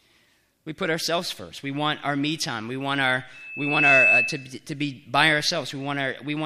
We put ourselves first. We want our me time. We want our we want our uh, to, to be by ourselves. We want our we want